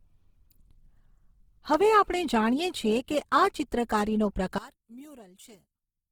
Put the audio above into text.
હવે આપણે જાણીએ છીએ કે આ ચિત્રકારીનો પ્રકાર મ્યુરલ છે.